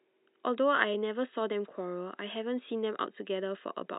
although I never saw them quarrel I haven't seen them out together for about